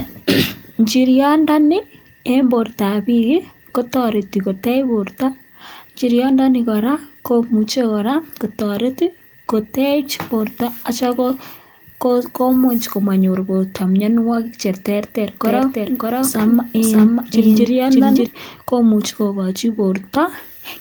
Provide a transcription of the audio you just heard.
Njiryondoni en bortab biik kotoreti kotech borto. Njiryondoni kora, komuche kora kotoret kotech borto asi komuch komonyor borto mianwogik che terter. Kora, njiryondoni komuch kogochi borto